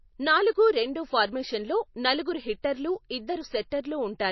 నాలుగు రెండు ఫార్మేషన్లో నలుగురు హిట్టర్లు, ఇద్దరు సెట్టర్లు ఉంటారు.